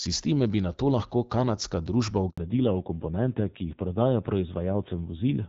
Sisteme bi nato lahko kanadska družba vgradila v komponente, ki jih prodaja proizvajalcem vozil,